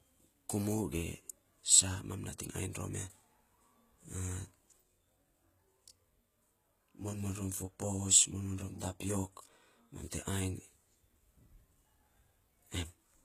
kumu ge sa mam nating aing rom ya monmon rom pos monmon rom tapiok mam te ainy an.